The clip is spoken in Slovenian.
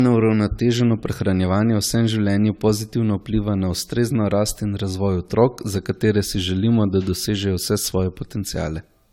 in uravnoteženo prehranjevanje v vsem življenju pozitivno vpliva na ustrezno rast in razvoj otrok, za katere si želimo, da dosežejo vse svoje potenciale.